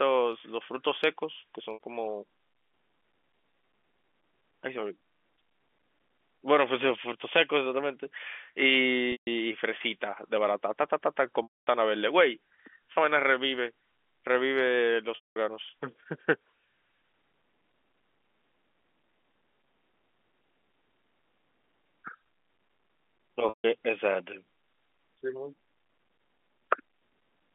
estos? Los frutos secos, que son como Ay, sobre- Bueno, pues eh, frutos secos, exactamente. Y, y fresitas de barata, ta, ta, ta, ta, con manzana verde. Güey, esa vaina revive, revive los órganos. Ok, exacto. Simón.